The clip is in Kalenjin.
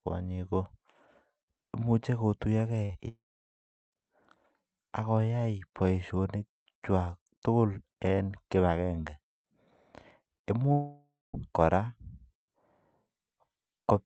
kwonyik ko imuche kotuyoge ak koyai boisionik tugul en kibagenge Imuch kora kopchei